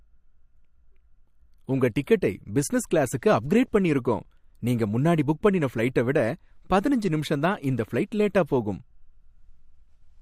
உங்க டிக்கெட்டை பிசினஸ் கிளாசுக்கு அப்கிரேட் பண்ணிருக்கோம், நீங்க முன்னாடி புக் பண்ணின ஃபிளைட்டை விட பதினைஞ்சு நிமிஷம்தான் இந்த ஃபிளைட் லேட்டா போகும்.